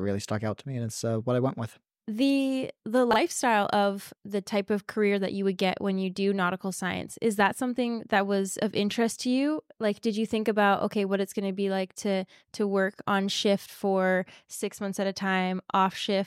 really stuck out to me, and it's uh, what I went with the the lifestyle of the type of career that you would get when you do nautical science is that something that was of interest to you like did you think about okay what it's going to be like to to work on shift for 6 months at a time off shift